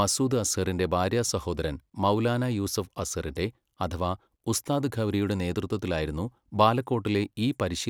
മസൂദ് അസ്സറിൻ്റെ ഭാര്യാസഹോദരൻ മൗലാനാ യൂസഫ് അസ്സറിൻ്റെ അഥവാ ഉസ്താദ് ഘൗരിയുടെ നേതൃത്വത്തിലായിരുന്നു ബാലക്കോട്ടിലെ ഈ പരിശീലന